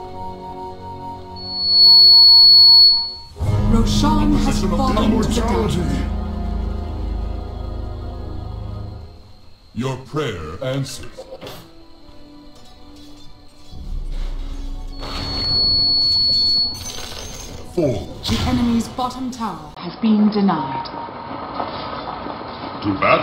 Roshan has fallen to the Your prayer answered. Four. The enemy's bottom tower has been denied. To battle.